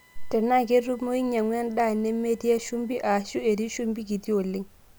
Tenaa ketumoyu, nyang'u endaa nemetii shumbi aashu etii shumbi kiti oleng'.